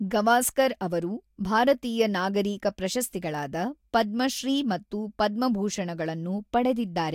ಗವಾಸ್ಕರ್ ಅವರು ಭಾರತೀಯ ನಾಗರೀಕ ಪ್ರಶಸ್ತಿಗಳಾದ ಪದ್ಮಶ್ರೀ ಮತ್ತು ಪದ್ಮಭೂಷಣಗಳನ್ನು ಪಡೆದಿದ್ದಾರೆ.